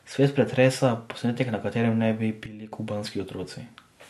Svet pretresa posnetek, na katerem naj bi bili kubanski otroci.